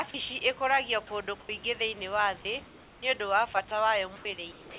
Kabeci ĩkũragio kũndũ kũingĩ thĩinĩe wa thĩ nĩundu wa bata wayo mwĩlĩinĩ.